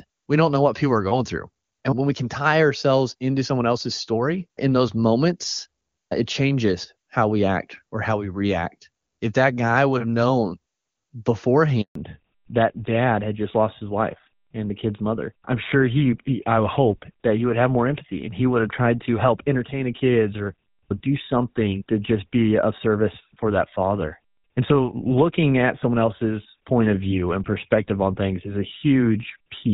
we don't know what people are going through. And when we can tie ourselves into someone else's story in those moments, it changes how we act or how we react if that guy would have known beforehand that dad had just lost his wife and the kid's mother, I'm sure he, he I hope that he would have more empathy and he would have tried to help entertain the kids or do something to just be of service for that father. And so looking at someone else's point of view and perspective on things is a huge